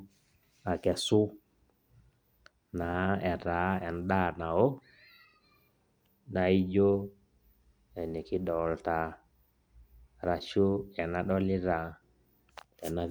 akesu naa etaa endaa nao, naijo enikidolta arashu enadolita tenapisha.